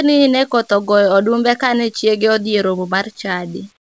ni ne koth ogoyo odumbe kane chiege odhi e romo mar chadi.